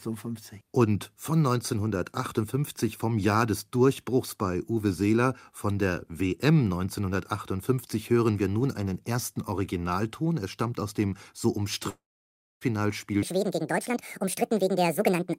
58. Und von 1958 vom Jahr des Durchbruchs bei Uwe Seeler, von der WM 1958 hören wir nun einen ersten Originalton. Er stammt aus dem so umstrittenen Halbfinalspiel Schweden gegen Deutschland, umstritten wegen der sogenannten Einpeitscher.